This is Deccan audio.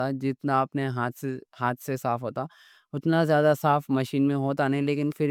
جتنا اپنے ہاتھ سے ہاتھ سے صاف ہوتا اتنا زیادہ صاف مشین میں ہوتا نہیں۔ لیکن پھر